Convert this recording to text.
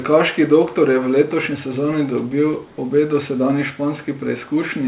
Dirkaški doktor je v letošnji sezoni dobil obe dosedanji španski preizkušnji.